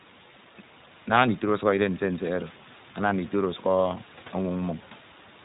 naña ndito oro ọsuk edide nsek nek oro ana ndito oro ọsuk onwoñ mmoñ.